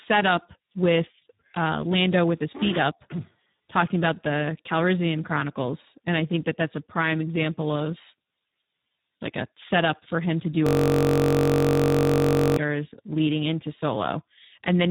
setup with uh, Lando with his feet up talking about the Calrissian Chronicles. And I think that that's a prime example of like a setup for him to do adventures leading into solo. And then